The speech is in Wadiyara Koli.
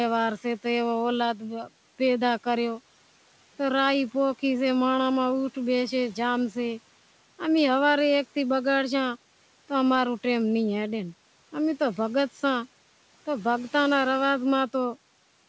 دھنیواد سے کہ ایوو اولاد پیدا کریو تو راہی پوکھی سے مانڑاں میں اوٹھ بیش زام سے امیں ہواری زے بگڑشاں تو امارو ٹیم نیں ہلے امیں تو بھگت سے تو بھگتاں نی رواج میں تو